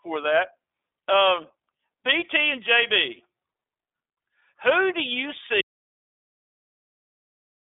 before that um, bt and jb who do you see